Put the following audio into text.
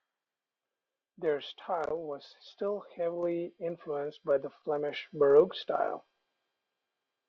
Their style was still heavily influenced by the Flemish Baroque style.